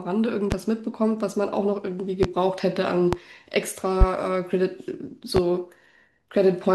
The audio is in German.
Rande irgendwas mitbekommt, was man auch noch irgendwie gebraucht hätte an extra äh, Credit, so Credit